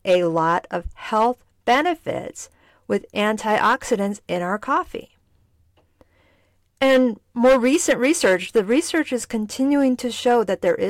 a lot of health benefits with antioxidants in our coffee. And more recent research, the research is continuing to show that there is